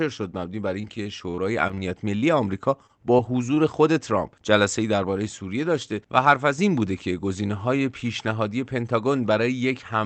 شد مبنی بر اینکه شورای امنیت ملی آمریکا با حضور خود ترامپ جلسه درباره سوریه داشته و حرف از این بوده که گزینه پیشنهادی پنتاگون برای یک